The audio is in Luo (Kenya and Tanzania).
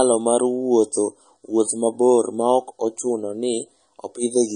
mar wuotho wuoth mabor maok ochuno ni opidhe gi